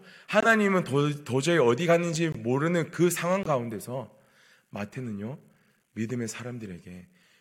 하나님은 도, 저히 어디 갔는지 모르는 그 상황 가운데서 마태는요 믿음의 사람들에게